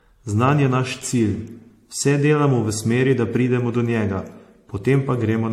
Znan je naš cilj, vse delamo v smeri, da pridemo do njega, potem pa gremo